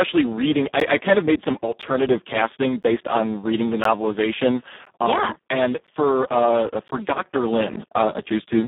especially reading, I, I, kind of made some alternative casting based on reading the novelization. Um, yeah. And for uh, for Doctor Lynn, uh, I choose to